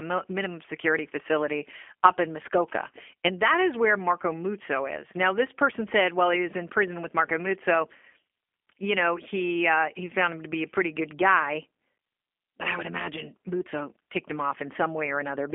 minimum security facility up in Muskoka. And that is where Marco Muzzo is. Now, this person said while he was in prison with Marco Muzzo, you know, he, uh, he found him to be a pretty good guy but I would imagine Muzzo ticked him off in some way or another